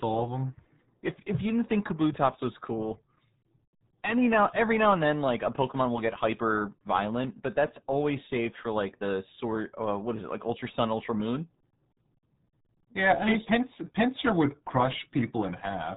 all of them. If if you didn't think Kabutops was cool, any now every now and then like a pokemon will get hyper violent but that's always saved for like the sort uh, what is it like ultra sun ultra moon yeah i Just, mean Pinsir, Pinsir would crush people in half